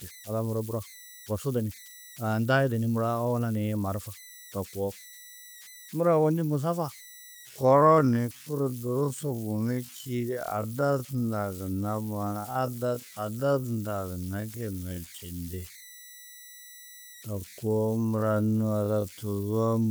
ada muro muro bosu du ni ndai di ni mura owona nii maarufa to koo. Muro ôwonni musafa koro ni budi durusu gunú čîidi, adad hundã gunna maana-ã adad adad hundã gunna kemelčindi. To koo mura nû ada tuzoo